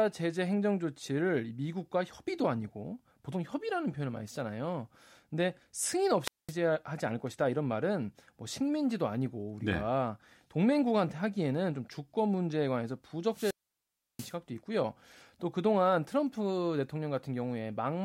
제재 행정 조치를 미국과 협의도 아니고 보통 협의라는 표현을 많이 쓰잖아요. 근데 승인 없이 해제하지 않을 것이다 이런 말은 뭐 식민지도 아니고 우리가 네. 동맹국한테 하기에는 좀 주권 문제에 관해서 부적절해 시각도 있고요. 또 그동안 트럼프 대통령 같은 경우에